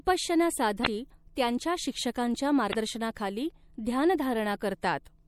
विपश्यना साधक दिवशी त्यांच्या शिक्षकांच्या मार्गदर्शनाखाली ध्यानधारणा करतात.